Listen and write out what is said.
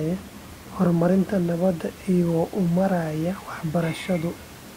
horumarinta nabadda iyagoo u maraya waxbarasho.